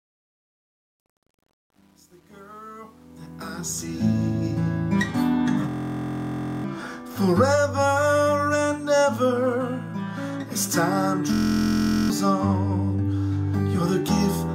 Forever and ever As time on You're the gift